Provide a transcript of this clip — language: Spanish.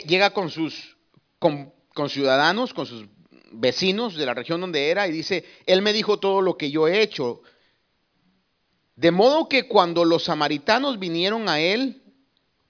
llega con sus con, ciudadanos, con sus vecinos de la región donde era y dice, él me dijo todo lo que yo he hecho. De modo que cuando los samaritanos vinieron a él,